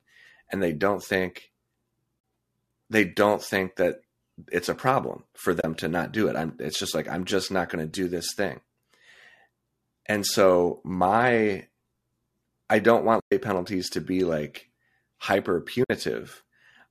and they don't think they don't think that it's a problem for them to not do it i'm it's just like i'm just not going to do this thing and so my I don't want late penalties to be like hyper punitive,